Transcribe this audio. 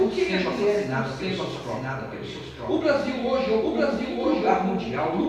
Por que, que as mulheres estão sendo assassinadas pelos seus próprios companheiros? O Brasil hoje ocupa o quinto